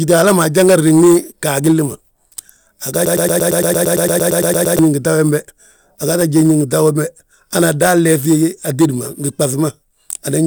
tita hala ma ajanga riŋni ghaa gilli ma, aga jiinji ngi ta wembe, agata jiinji ngi ta wembe, hana dan leefi atédi ma ngi ngi ɓaŧi ma. Anan